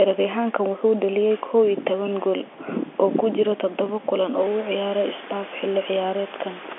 Weeraryahankan wuxuu dhaliyay kow iyo tawan gool oo ku jira toddobo kulan oo uu ciyaaray Spurs xilli ciyaareedkan.